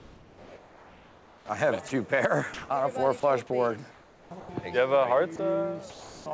I have two pair on a four flush board. You have a heart. Uh...